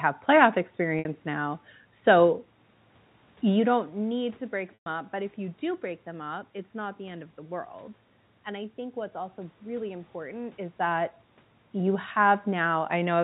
have playoff experience now. So you don't need to break up. But if you do break them up, it's not the end of the world. And I think what's also really important is that you have now, I know,